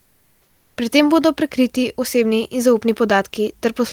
Pri tem bodo prekriti osebni in zaupni podatki ter